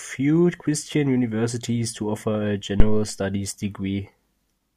few Christian universities to offer a general studies degree.